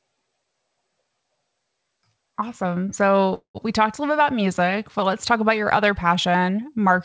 Awesome. So we talked a little bit about music, but let's talk about your other passion,